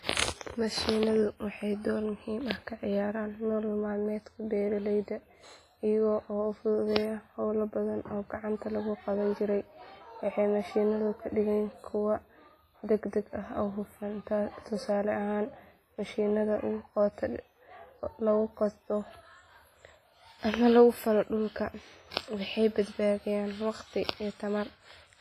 Mashiinadu waxay door muhiim ah ka ciyaaraan nolol maalmeedka beeralayda iyaga oo u fududeeya hawlo badan oo gacanta lagu qaban jiray waxay mashiinadu ka dhigaan kuwo degdeg ah oo hufan tusaale ahaan mashiinnada lagu qodo ama lagu falo dhulka waxay badbaadiyaan waqti iyo tamar